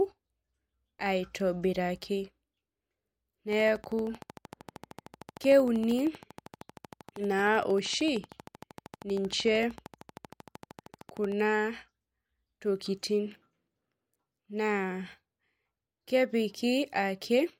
aitobiraki neaku keuni naa oshi ninche kuna tokitin naa kepiki ake